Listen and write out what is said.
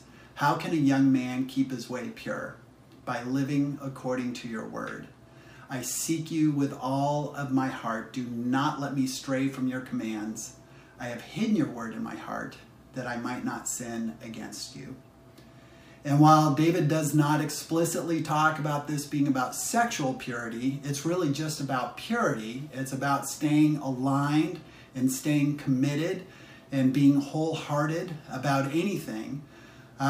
How can a young man keep his way pure? By living according to your word. I seek you with all of my heart. Do not let me stray from your commands. I have hidden your word in my heart that I might not sin against you. And while David does not explicitly talk about this being about sexual purity, it's really just about purity. It's about staying aligned and staying committed and being wholehearted about anything.